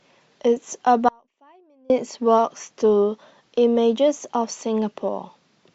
It's about minutes' Walks to Images of Singapore